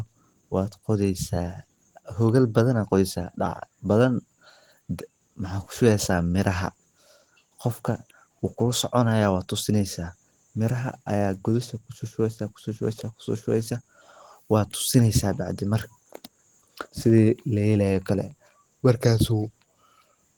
waxaa la isticmaalaa faas, fargeeto, ama mashiinno falid si dhulka loogu jebiyo, loogana dhigo mid jilicsan oo diyaar u ah in lagu beero abuurka. Marka la falo